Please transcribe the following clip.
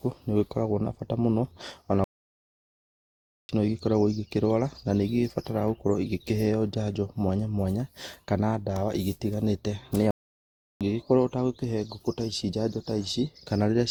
nĩ ũgĩkoragwo na bata mũno, ona no ĩgĩkoragwo ĩgĩkĩrwara na nĩ igĩbataraga gũkorwo igĩkĩheo njanjo mwanya mwanya kana dawa igĩtiganĩte nĩ ungĩgĩkorwo ũtagũkĩhe ngũkũ ta ici njanjo ta ici kana rĩrĩa